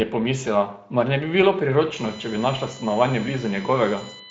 je pomislila, mar ne bi bilo priročno, če bi našla stanovanje blizu njegovega?